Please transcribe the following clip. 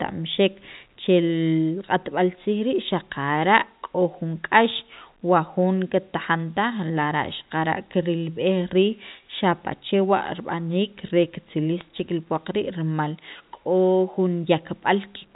qeta'mxek xaqara' k'o jun k'ax wa jun kitajan taj lara' xaqara' kirilb'ej riij xapa' chewa' rib'aniik re kitzilis chek li puwaq rii' rimal k'o jun yakb'al